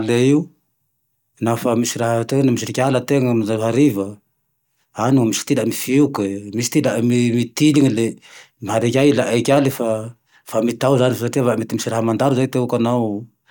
e io, naho fa misy raha teo misiriky ala tena na mijanony hariva, agne misy ty ilae mifioky e, misy ty ilae mitiliny le mariky ka i ka lefa fa mitao fa mety misy raha mandalo zay ty ao kanao